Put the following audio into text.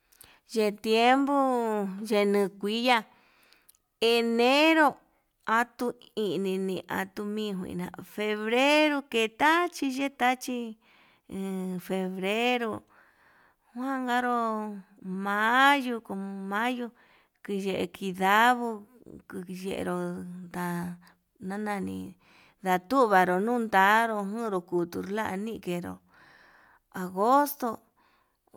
Yee tiempo yenuu kuia enero atui inini atui kuina febrero ke tachí ke tachí ne febrero njuankaro, mayu kuumayo kedi kedavuu kukero nda ndanani atunvaru n ru njuru kutuu, lanikeró agosto